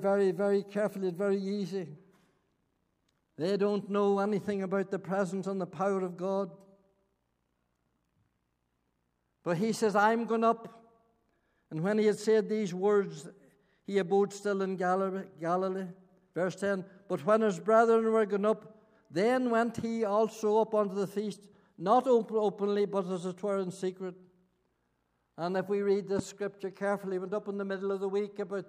very, very carefully, very easy. They don't know anything about the presence and the power of God. But he says, I'm gone up. And when he had said these words, he abode still in Galilee. Verse 10 But when his brethren were gone up, then went he also up unto the feast not op- openly, but as it were in secret. And if we read this scripture carefully, went up in the middle of the week about